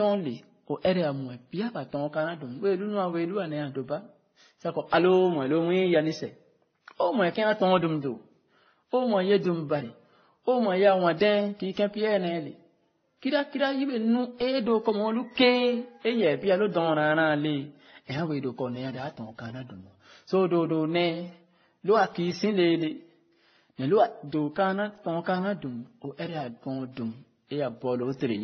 kèn o le o ɛrɛ a muɛ pya ba tɔn kaana dum wɛɛ nu lo a wɛɛ loo é-nee a doba sa kɔ a lo o muɛ lo nwii ya-ni sch o muɛ kèn a tɔn dum doo o muɛ yɛ dumo muɛ yɛ a nwa-dee kii kèn pya wɛɛ nee le kera kera yebe nu é doo kɔ mɛ o lu kéé ye pya lo dona na lɛɛ ɛɛ wɛɛ doo nee lo a kii lɛɛ lɛɛ nee lu doo kaana tɔn kaana dum o ɛrɛ tɔn dum é a borloo tere